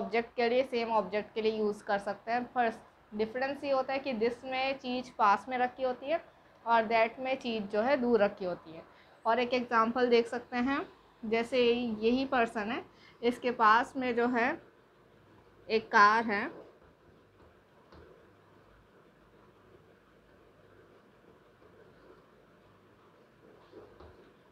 object के लिए same object के लिए यूज़ कर सकते हैं फर्स्ट डिफरेंस ये होता है कि दिस में चीज़ पास में रखी होती है और दैट में चीज़ जो है दूर रखी होती है और एक एग्ज़ाम्पल देख सकते हैं जैसे यही पर्सन है इसके पास में जो है एक कार है